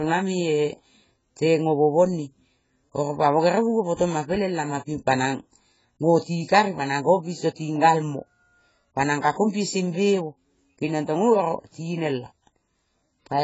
me-e teng omo mone. Oro pamo gere bugo potoma peleng lamapi panang ngoti kari panang kong pinso ting galmo. Panang ka kompie sembe mo. Keniong to oro tinel la. Pai